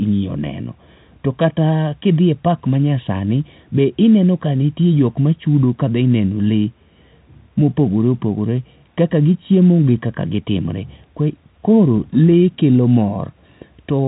ing'iyo neno. To kata ka idhi e park manyien sani, be ineno kanitie jok machung' ka dhi neno lee mopogore opogore kaka gichiemo gi kaka gitimore. Koro lee kelo mor